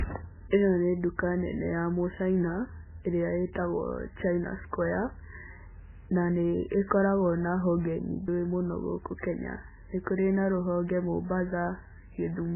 Ĩno nĩ nduka nene ya mũcaina ĩrĩa ĩtagwo China Square na nĩ ĩkoragwo na honge nyingĩ mũno gũkũ Kenya. Nĩ kũrĩ na rũhonge Mombatha, Gĩthumo,